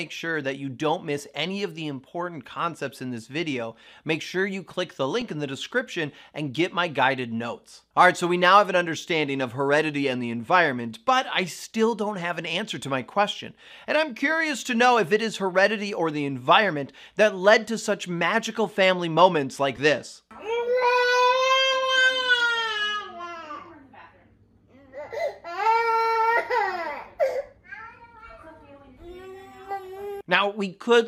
make sure that you don't miss any of the important concepts in this video, make sure you click the link in the description and get my guided notes. All right, so we now have an understanding of heredity and the environment, but I still don't have an answer to my question. And I'm curious to know if it is heredity or the environment that led to such magical family moments like this. Now, we could